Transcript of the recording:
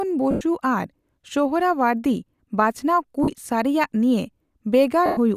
ᱵᱚᱥᱩ ᱟᱨ ᱥᱳᱦᱚᱨᱟᱣᱟᱨᱫᱤ ᱵᱟᱪᱷᱚᱱᱟᱣ ᱠᱩᱡ ᱥᱟᱹᱨᱤᱭᱟᱜ ᱱᱤᱭᱮ ᱵᱮᱜᱟᱨ ᱦᱩᱭᱩᱜᱼᱟ